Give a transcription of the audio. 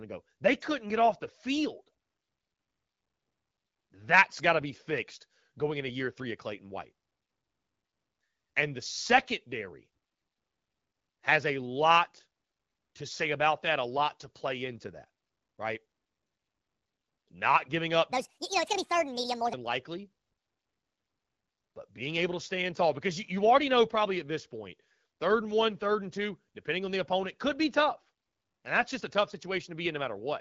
ago. They couldn't get off the field. That's got to be fixed going into year three of Clayton White. And the secondary has a lot to say about that, a lot to play into that, right? Not giving up those, you, you know, it's going to be third and medium more than likely but being able to stand tall because you, you already know probably at this point, third and one, third and two, depending on the opponent, could be tough. And that's just a tough situation to be in no matter what.